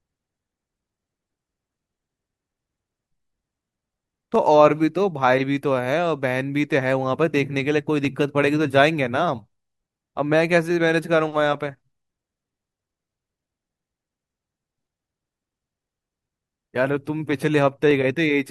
तो और भी तो भाई भी तो है और बहन भी तो है वहां पर देखने के लिए कोई दिक्कत पड़ेगी तो जाएंगे ना हम अब मैं कैसे मैनेज करूंगा यहाँ पे यार तुम पिछले हफ्ते ही गए थे यही